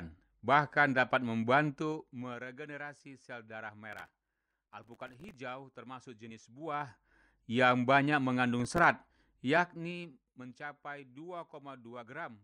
bahkan dapat membantu meregenerasi sel darah merah. Alpukat hijau termasuk jenis buah yang banyak mengandung serat, yakni mencapai 2,2 gram